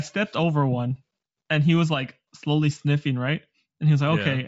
stepped over one and he was like slowly sniffing, right? And he was like, okay. Yeah.